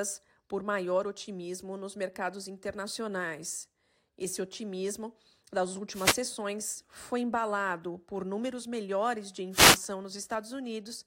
por maior otimismo nos mercados internacionais. Esse otimismo das últimas sessões foi embalado por números melhores de inflação nos Estados Unidos,